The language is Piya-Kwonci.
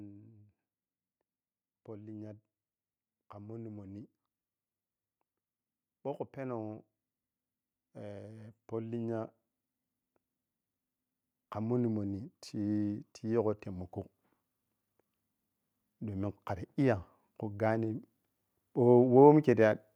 poh lenya kha monni-monni ɓou kho pɛnmu poh lenya kha monni-monni tit yu gha taimaka domin hara diya khu ghani ɓou who-who mikke ta